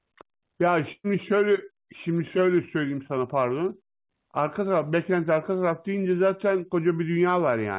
Ya şimdi şöyle şimdi şöyle söyleyeyim sana pardon. Arka taraf, backend arka taraf deyince zaten koca bir dünya var yani.